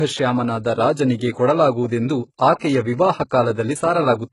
ನೀಲಮೇಘಶ್ಯಾಮನಾದ ರಾಜನಿಗೆ ಕೊಡಲಾಗುವುದೆಂದು ಆಕೆಯ ವಿವಾಹ ಕಾಲದಲ್ಲಿ ಸಾರಲಾಗುತ್ತದೆ.